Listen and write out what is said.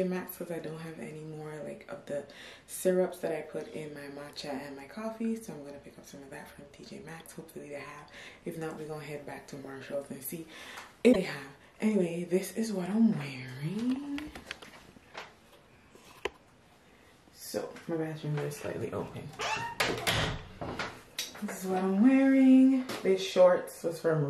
Maxx because I don't have any more like of the syrups that I put in my matcha and my coffee. So I'm going to pick up some of that from TJ Maxx. Hopefully they have. If not, we're going to head back to Marshall's and see if they have Anyway, this is what I'm wearing. So, my bathroom door is slightly open. This is what I'm wearing. This shorts was from